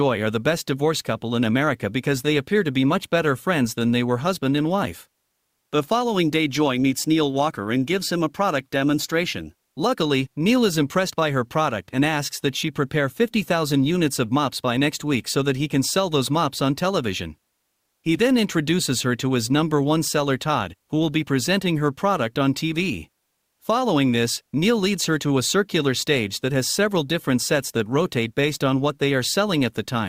Joy are the best divorce couple in America because they appear to be much better friends than they were husband and wife. The following day Joy meets Neil Walker and gives him a product demonstration. Luckily, Neil is impressed by her product and asks that she prepare 50,000 units of mops by next week so that he can sell those mops on television. He then introduces her to his number one seller Todd, who will be presenting her product on TV. Following this, Neil leads her to a circular stage that has several different sets that rotate based on what they are selling at the time.